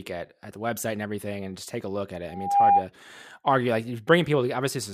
at at the website and everything, and just take a look at it. I mean, it's hard to argue. Like you're bringing people. Obviously, this